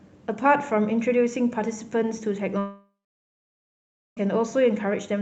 apart from introducing participants to technology can also encourage them